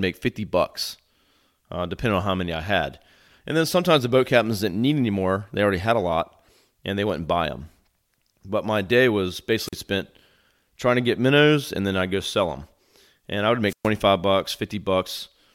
make 50 bucks, uh, depending on how many I had. And then sometimes the boat captains didn't need any more; they already had a lot, and they wouldn't buy them. But my day was basically spent trying to get minnows, and then I'd go sell them. And I would make 25 bucks, 50 bucks